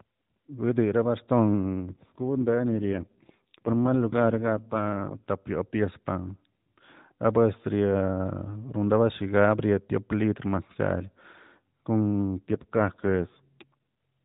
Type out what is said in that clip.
gudera barson gundenarie primer logar ka pa tapies pan, abuestria ronragabashibiadga tiop litr maskal, kon diopkakes,